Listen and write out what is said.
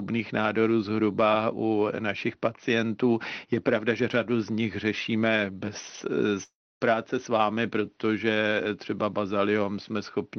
zhoubných nádorů zhruba u našich pacientů. Je pravda, že řadu z nich řešíme bez eh, spolupráce s vámi, protože třeba bazaliom jsme schopni